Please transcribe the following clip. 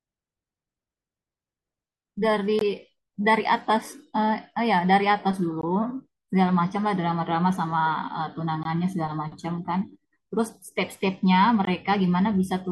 dari dari atas eh eh, ya dari atas dulu segala macam lah drama-drama sama eh, tunangannya segala macam kan terus step-stepnya mereka gimana bisa